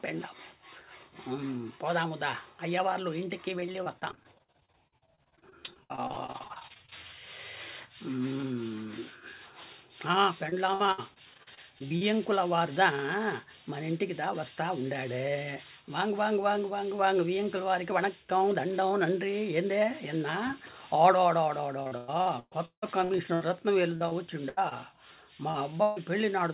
పెండ్లాం పోదాముదా అయ్యవార్లు ఇంటికి వెళ్ళి వస్తాం పెండ్లామా బియ్యంకుల వారిదా మన ఇంటికి దా వస్తా ఉండాడే వాంగ్ వాంగ్ వాంగ్ వాంగ్ వాంగ్ బియ్యంకుల వారికి వణక్కం దండం నండ్రి ఏందే ఎన్నా ఆడోడోడోడోడో కొత్త కమిషనర్ రత్నవేలుదా వచ్చిండా మా అబ్బాయి పెళ్ళినాడుదా